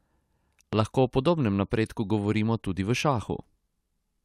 Lahko o podobnem napredku govorimo tudi v šahu?